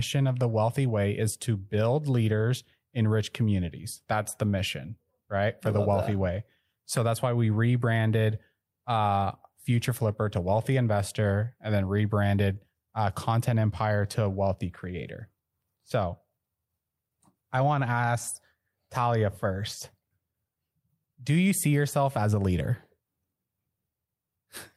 mission of the Wealthy Way is to build leaders in rich communities. That's the mission, right? For I the Wealthy that. Way. So that's why we rebranded uh, Future Flipper to Wealthy Investor and then rebranded uh, Content Empire to Wealthy Creator. So I want to ask Talia first Do you see yourself as a leader?